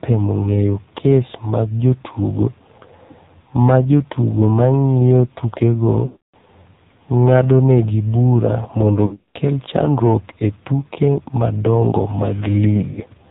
temo ng'enyo kes mag jotugo ma jotugo ma ng’iyo tukego ng’adonegi bura mondo gikel chandruok e tuke madongo mag ligi.